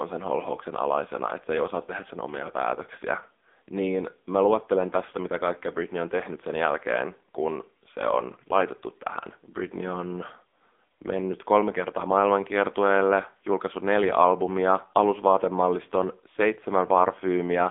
on sen holhouksen alaisena, että se ei osaa tehdä sen omia päätöksiä, niin mä luettelen tässä, mitä kaikkea Britney on tehnyt sen jälkeen, kun se on laitettu tähän. Britney on mennyt kolme kertaa maailmankiertueelle, julkaissut neljä albumia, alusvaatemalliston seitsemän parfyymiä,